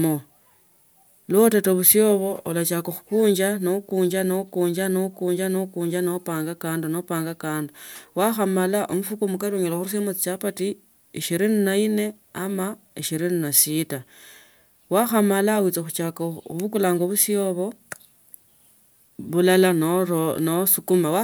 noteta busie bula okichaka khukunja nookunja nookunja noolunja nopanga kando nopanga kando wakhamala umfuko mkari unyala khurusiamo echichapati ishirini na nne ama ishirini na sita. Wakhamala ulachakha khubukula busie bulala nasukuma